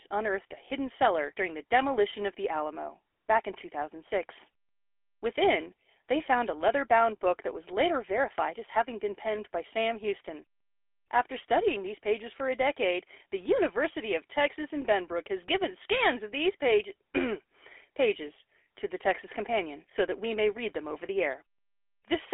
unearthed a hidden cellar during the demolition of the Alamo back in 2006. Within, they found a leather bound book that was later verified as having been penned by Sam Houston, after studying these pages for a decade, the University of Texas in Benbrook has given scans of these page pages to the Texas Companion so that we may read them over the air. This